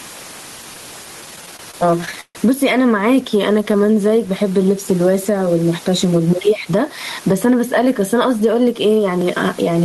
اه بصي انا معاكي انا كمان زيك بحب اللبس الواسع والمحتشم والمريح ده بس انا بسالك اصل انا قصدي اقول لك ايه يعني آه، يعني